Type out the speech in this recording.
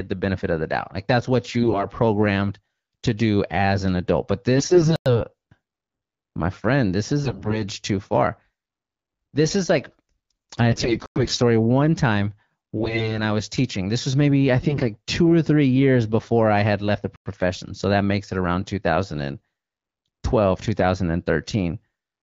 the benefit of the doubt. Like that's what you are programmed to do as an adult. But this is a my friend, this is a bridge too far. This is like I tell you a quick story. One time when I was teaching, this was maybe I think like two or three years before I had left the profession. So that makes it around 2012, 2013